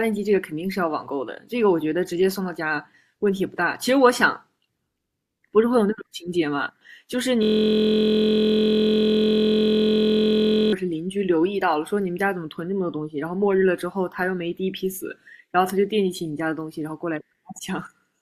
电机，这个肯定是要网购的，这个我觉得直接送到家问题也不大。其实我想，不是会有那种情节嘛，就是你者是邻居留意到了，说你们家怎么囤这么多东西，然后末日了之后他又没第一批死，然后他就惦记起你家的东西，然后过来抢。